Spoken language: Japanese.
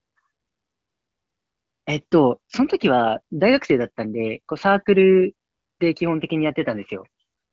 えっと、その時は大学生だったんで、こうサークルで基本的にやってたんですよ。